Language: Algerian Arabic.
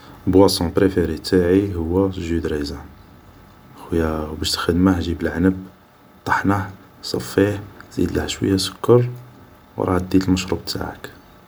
بوصون بريفري تاعي هو جو دو ريزان يا خويا باش تخدمه يجي بالعنب طحنه صفيه و زيدله شوية سكر و راك ديت المشروب تاعك